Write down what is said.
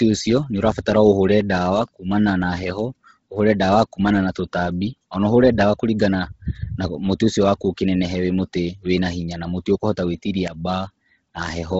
ũcio, nũ ũrabatara ũũhũre ndawa kuumana na heho, ũhũre ndawa kuumana na tũtambi, ona ũhũre ndawa kũringana na mũtĩ ũcio waku ũkĩnenehe wĩ mũtĩ wĩ na hinya na mũtĩ ũkũhota gũĩtiria baa, na heho.